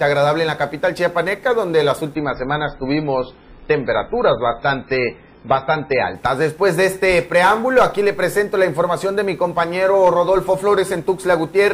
agradable en la capital chiapaneca, donde las últimas semanas tuvimos temperaturas bastante, bastante altas. Después de este preámbulo, aquí le presento la información de mi compañero Rodolfo Flores en Tuxtla Gutiérrez.